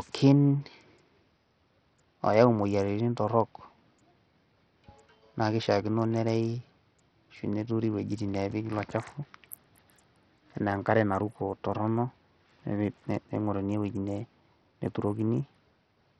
pookin oyau imoyiaritin torok, naa kishaakino nerewi, ashu neturi iwuejitin naaishaakino nempiki ilo shafu, anaa enkare naruko toronok. neing'oruni ewueji neturrokini,